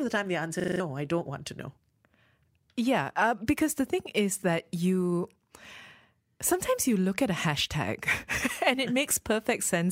the time, the answer no, I don't want to know. Yeah, uh, because the thing is that you sometimes you look at a hashtag and it makes perfect sense